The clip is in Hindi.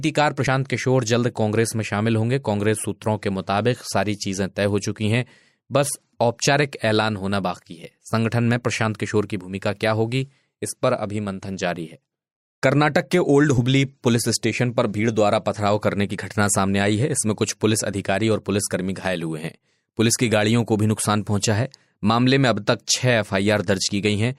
रणनीतिकार प्रशांत किशोर जल्द कांग्रेस में शामिल होंगे कांग्रेस सूत्रों के मुताबिक सारी चीजें तय हो चुकी हैं बस औपचारिक ऐलान होना बाकी है संगठन में प्रशांत किशोर की भूमिका क्या होगी इस पर अभी मंथन जारी है कर्नाटक के ओल्ड हुबली पुलिस स्टेशन पर भीड़ द्वारा पथराव करने की घटना सामने आई है इसमें कुछ पुलिस अधिकारी और पुलिसकर्मी घायल हुए हैं पुलिस की गाड़ियों को भी नुकसान पहुंचा है मामले में अब तक छह एफ दर्ज की गई हैं